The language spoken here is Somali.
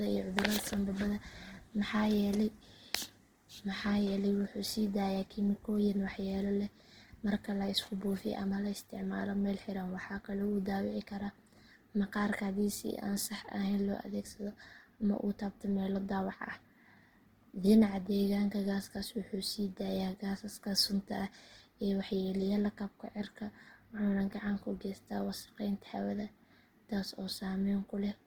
maxaa yeelay wuxuu sii daayaa kiimikooyin waxyeelo leh marka la isku buufiyo ama la isticmaalo meel xiran. Waxaa kale oo uu dhaawici karaa maqaarka haddii si aan sax ahayn loo adeegsado ama uu taabto meelo dhaawac ah. Dhinaca deegaanka gaaskaasi wuxuu sii daayaa gaasaska sunta ah ee waxyeelleeya lakabka cirka wuxuuna gacan ka geystaa wasakheynta hawada taas oo saameyn ku leh